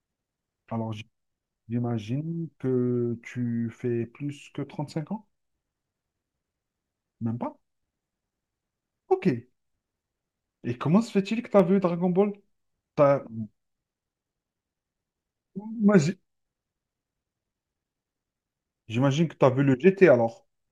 Alors, j- j'imagine que tu fais plus que trente cinq ans? Même pas? Ok. Et comment se fait-il que tu as vu Dragon Ball? T'as- Moi, j- J'imagine que tu as vu le G T alors,